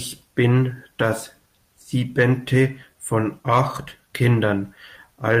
Ich bin das siebente von acht Kindern,